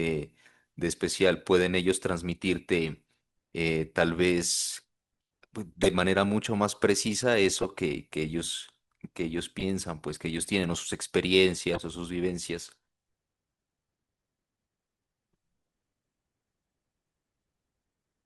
de, de especial. Pueden ellos transmitirte eh, tal vez pues, de manera mucho más precisa eso que, que ellos, que ellos piensan, pues que ellos tienen o sus experiencias o sus vivencias.